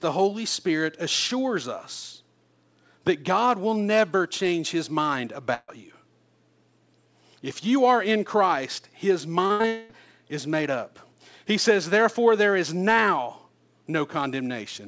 the Holy Spirit assures us that God will never change His mind about you. If you are in Christ, His mind is made up. He says, Therefore, there is now no condemnation.